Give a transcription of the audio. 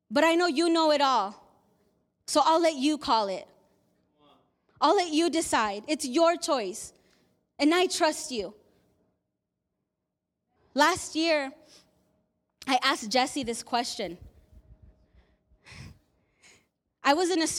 But I know you know it all. So I'll let you call it. I'll let you decide. It's your choice. And I trust you. Last year, I asked Jesse this question. I was in a